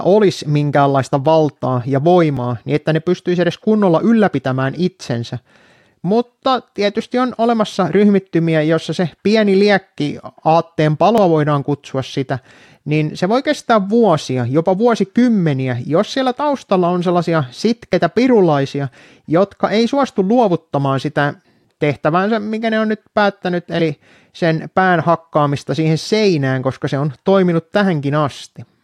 olisi minkäänlaista valtaa ja voimaa, niin että ne pystyisi edes kunnolla ylläpitämään itsensä. Mutta tietysti on olemassa ryhmittymiä, jossa se pieni liekki aatteen paloa voidaan kutsua sitä, niin se voi kestää vuosia, jopa vuosikymmeniä, jos siellä taustalla on sellaisia sitkeitä pirulaisia, jotka ei suostu luovuttamaan sitä tehtävänsä, mikä ne on nyt päättänyt, eli sen pään hakkaamista siihen seinään, koska se on toiminut tähänkin asti.